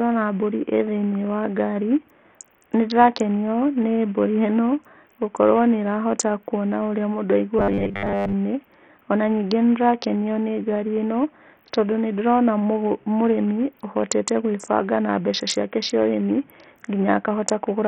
ndĩrona mbũri ĩ thĩiniĩ wa ngari. Nĩ ndĩrakenio nĩ mbũri ĩno gũkorwo nĩ ĩrahota kũona ũrĩa mũndũ aiguaga e ngarinĩ ona ningĩ nĩ ndĩrakenio nĩ ngari ĩno tondũ nĩ ndĩrona mũrĩmi ũhotete gwĩbanga na mbeca ciake cia ũrĩmi nginya akahota kũgũra